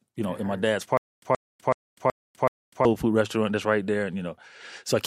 you know, in my dad's party soul food restaurant that's right there, and you know, so I